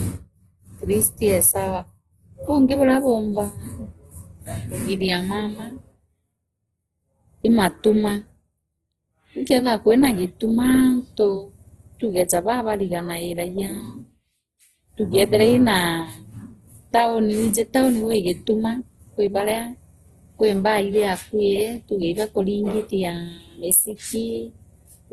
atleast ee sawa burungi buria bumbaa kugiria mama ii matuma ukethia kwira gituma aantu tuge ja baa bariganairagia tuuge eethira iiraa town nwiji town gwi gituma kwi bama kwi mbaa iriakui tuge ibakuringithia misiki